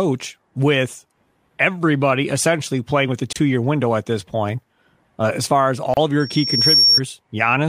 coach, with everybody essentially playing with a two year window at this point, uh, as far as all of your key contributors, Giannis,